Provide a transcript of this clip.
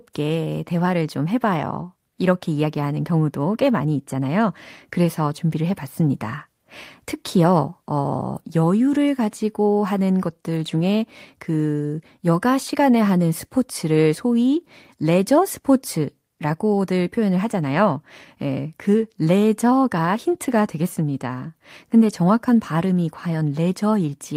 여유롭게 대화를 좀 해봐요. 이렇게 이야기하는 경우도 꽤 많이 있잖아요. 그래서 준비를 해봤습니다. 특히요, 어, 여유를 가지고 하는 것들 중에 그 여가 시간에 하는 스포츠를 소위 레저 스포츠 라고들 표현을 하잖아요. 예, 그 레저가 힌트가 되겠습니다. 근데 정확한 발음이 과연 레저일지